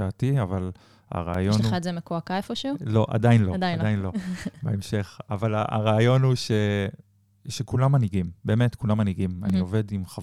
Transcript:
קלישאתי, אבל הרעיון הוא... יש לך את זה מקועקע איפשהו? לא, עדיין לא. עדיין, לא. עדיין לא. לא. בהמשך. אבל הרעיון הוא ש... שכולם מנהיגים, באמת, כולם מנהיגים. Mm-hmm. אני עובד עם